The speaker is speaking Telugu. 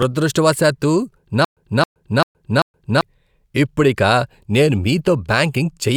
దురదృష్టవశాత్తు ఇప్పుడిక నేను మీతో బ్యాంకింగ్